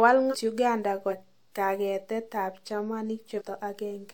Uganda kaketet ab chemanik chebo porta agenge